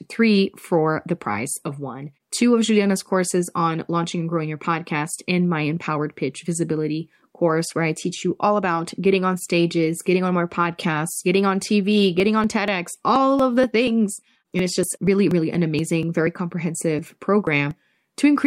three for the price of one. Two of Juliana's courses on launching and growing your podcast and my empowered pitch visibility course, where I teach you all about getting on stages, getting on more podcasts, getting on TV, getting on TEDx, all of the things. And it's just really, really an amazing, very comprehensive program to increase